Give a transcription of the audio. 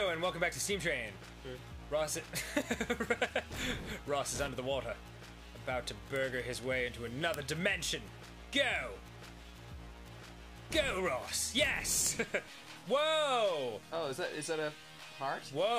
and welcome back to Steam Train. Sure. Ross, Ross is under the water, about to burger his way into another dimension. Go! Go, Ross! Yes! Whoa! Oh, is that is that a heart? Whoa!